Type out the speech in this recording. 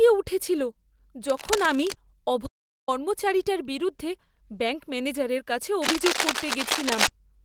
উঠেছিল যখন আমি অভদ্র কর্মচারীটার বিরুদ্ধে ব্যাঙ্ক ম্যানেজারের কাছে অভিযোগ করতে গেছিলাম।